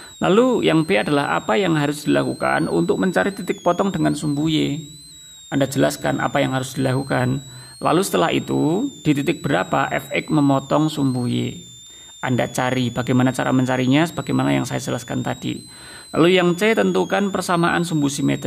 Lalu yang B adalah apa yang harus dilakukan untuk mencari titik potong dengan sumbu Y. Anda jelaskan apa yang harus dilakukan. Lalu setelah itu, di titik berapa FX memotong sumbu Y. Anda cari bagaimana cara mencarinya sebagaimana yang saya jelaskan tadi. Lalu yang C tentukan persamaan sumbu simetri.